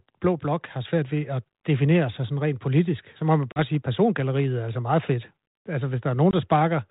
Blå Blok har svært ved at definere sig sådan rent politisk, så må man bare sige, at persongalleriet er altså meget fedt. Altså, hvis der er nogen, der sparker